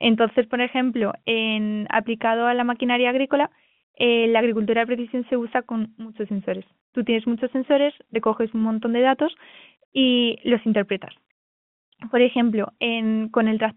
Entonces, por ejemplo, en, aplicado a la maquinaria agrícola, eh, la agricultura de precisión se usa con muchos sensores. Tú tienes muchos sensores, recoges un montón de datos y los interpretas. Por ejemplo, con el